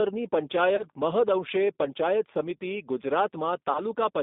સ્તરની પંચાયત મહદ્અંશે પંચાયત સમિતિ ગુજરાતમાં તાલુકા